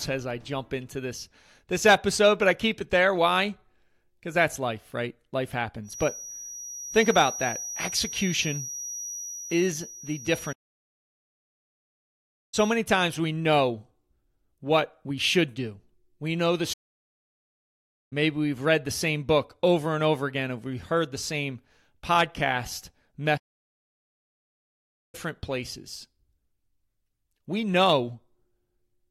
as I jump into this this episode, but I keep it there. Why? Because that's life, right? Life happens. But think about that. Execution is the difference So many times we know what we should do. We know the Maybe we've read the same book over and over again, or we heard the same podcast message different places. We know